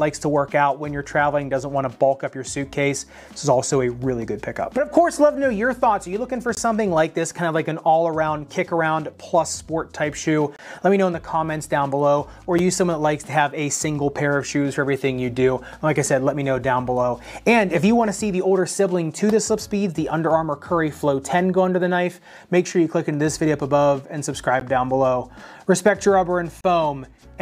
likes to work out when you're traveling, doesn't want to bulk up your suitcase. This is also a really good pickup. But of course, love to know your thoughts. Are you looking for something like this, kind of like an all around kick around plus sport type shoe? Let me know in the comments down below. Or are you someone that likes to have a single pair of shoes for everything you do? Like I said, let me know down below. And if you want to see the older sibling to the slip speeds, the Under Armour Curry Flow 10 go under the knife, make sure you click into this video up above and subscribe down below. Respect your rubber and foam